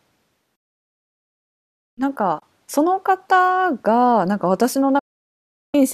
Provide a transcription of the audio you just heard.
なんかその方がなんか私の中人